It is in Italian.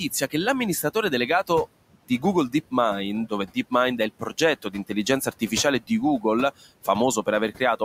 notizia che l'amministratore delegato di Google DeepMind, dove DeepMind è il progetto di intelligenza artificiale di Google, famoso per aver creato